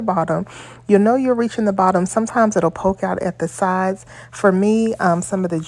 bottom. You'll know you're reaching the bottom. Sometimes it'll poke out at the sides. For me, um, some of the